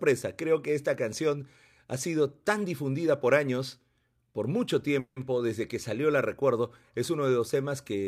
sorpresa, creo que esta canción ha sido tan difundida por años, por mucho tiempo, desde que salió la recuerdo, es uno de los temas que